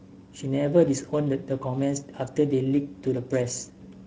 she never disowned the comments after they leaked to the press